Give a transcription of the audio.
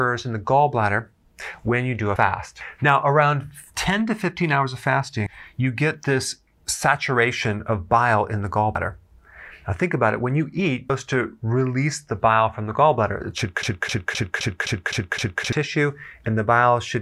in the gallbladder when you do a fast. Now, around 10 to 15 hours of fasting, you get this saturation of bile in the gallbladder. Now, think about it. When you eat, supposed to release the bile from the gallbladder. It should tissue, and the bile should